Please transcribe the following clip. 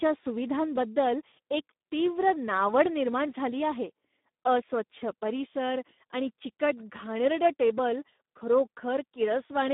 सुविधांबद्दल एक तीव्र नावड निर्माण झाली आहे अस्वच्छ परिसर आणि चिकट घाणेरडं टेबल खरोखर किळसवाणे